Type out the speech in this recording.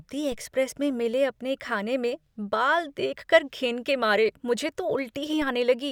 Express में मिले अपने खाने में बाल देखकर घिन के मारे मुझे तो उलटी ही आने लगी।